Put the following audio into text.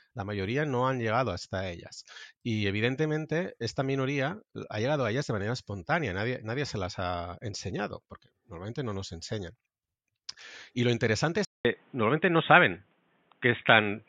La mayoría no han llegado hasta ellas. Y evidentemente esta minoría ha llegado a ellas de manera espontánea, nadie, nadie se las ha enseñado, porque normalmente no nos enseñan. Y lo interesante es que normalmente no saben están,